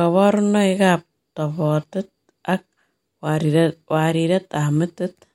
kabarunoik ap topotet ak wariret ap metit?